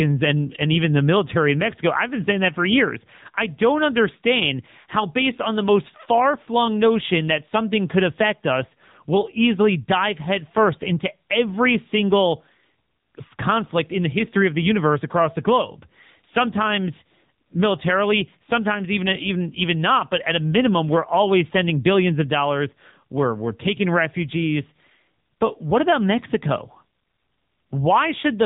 and and even the military in Mexico. I've been saying that for years. I don't understand how, based on the most far flung notion that something could affect us, we'll easily dive headfirst into every single conflict in the history of the universe across the globe. Sometimes militarily, sometimes even even even not, but at a minimum, we're always sending billions of dollars. We're we're taking refugees. But what about Mexico? Why should the